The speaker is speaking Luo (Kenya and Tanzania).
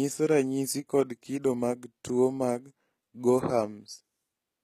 nyiso ranyisi kod kido mag tuwo mar gorhams